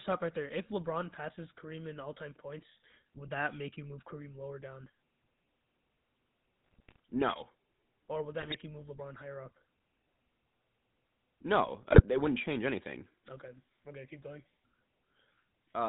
stop right there. If LeBron passes Kareem in all-time points, would that make you move Kareem lower down? No. Or would that make you move LeBron higher up? No, uh, they wouldn't change anything. Okay. Okay, keep going.